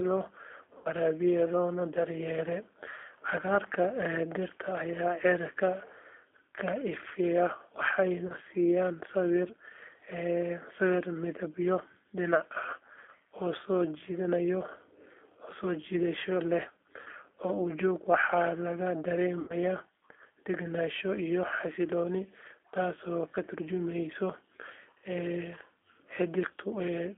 cagarka dirta aya cirka ka ifiya, waxa laga daremaya tas oo ka turjumeysa ee xidigtu u niku